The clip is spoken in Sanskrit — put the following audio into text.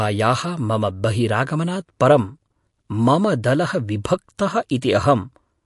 मम बहिरागमनात् परं मम दलः विभक्तः इति अहं